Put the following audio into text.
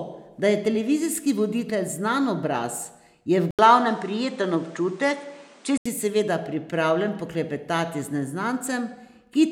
da je televizijski voditelj znan obraz je v glavnem prijeten občutek, če si seveda pripravljen poklepetati z neznancem, ki